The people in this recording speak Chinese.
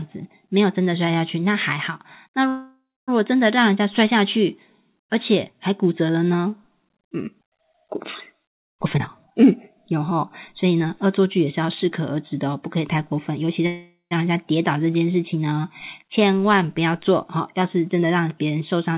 子，没有真的摔下去，那还好。那如果真的让人家摔下去，而且还骨折了呢？嗯，过分过分哦。嗯，有哈。所以呢，恶作剧也是要适可而止的哦，不可以太过分。尤其让人家跌倒这件事情呢，千万不要做哦，要是真的让别人受伤